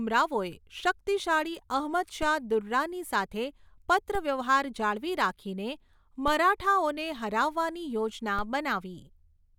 ઉમરાવોએ શક્તિશાળી અહમદ શાહ દુર્રાની સાથે પત્રવ્યવહાર જાળવી રાખીને મરાઠાઓને હરાવવાની યોજના બનાવી.